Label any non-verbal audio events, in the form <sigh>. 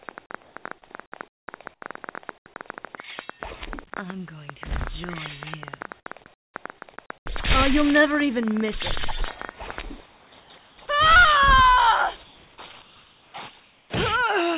enjoy you. Oh, you'll never even miss it. <sighs>